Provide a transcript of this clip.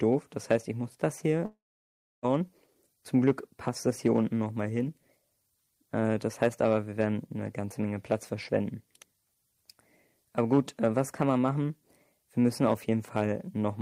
doof. Das heißt, ich muss das hier bauen. Zum Glück passt das hier unten nochmal hin. Äh, das heißt aber, wir werden eine ganze Menge Platz verschwenden. Aber gut, äh, was kann man machen? Wir müssen auf jeden Fall